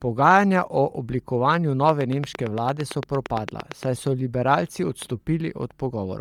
Pogajanja o oblikovanju nove nemške vlade so propadla, saj so liberalci odstopili od pogovorov.